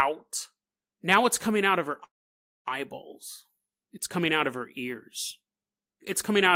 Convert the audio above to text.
out. Now it's coming out of her eyeballs. It's coming out of her ears. It's coming out